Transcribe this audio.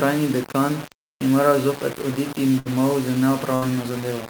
okrajni dekan je moral zopet oditi domov z neopravljeno zadevo.